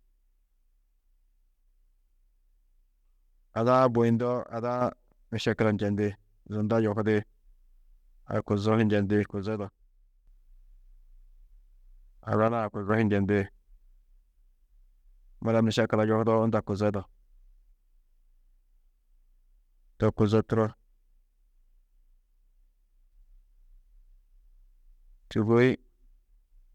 ada-ã buyundoo, ada-ã mešekila njendi, zunda yohidi, a kuzo ho njendi kuzodo, ada nuã kuzo ho njendi, mura mešekila yohudoo, unda kuzodo, to kuzo turo. Sûgoi.